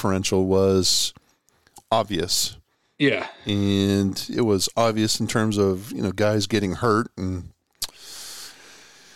differential was obvious. Yeah, and it was obvious in terms of you know guys getting hurt and.